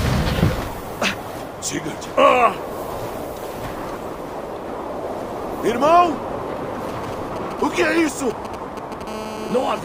que é isso? Não